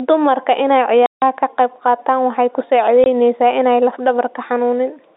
Dumarka inay ciyaraha kaqebkatan waxay kuusacidheysa in aay laf dabarka xanunin.